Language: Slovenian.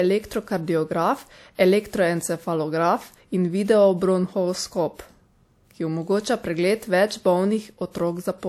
elektrokardiograf, elektroencefalograf in videobronhoskop, ki omogoča pregled več bolnih otrok